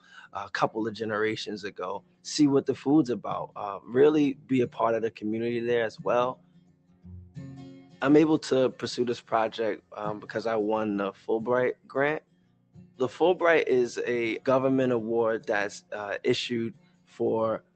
a couple of generations ago, see what the food's about, uh, really be a part of the community there as well. I'm able to pursue this project um, because I won the Fulbright grant. The Fulbright is a government award that's uh, issued for